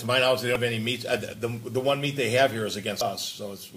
my knowledge, they have any meat. Uh, the, the one meat they have here is against us, so it's,